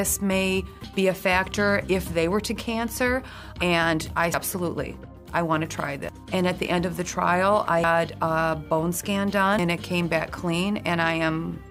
this may be a factor if they were to get cancer. And I absolutely, I want to try this. And at the end of the trial, I had a bone scan done and it came back clean, and I am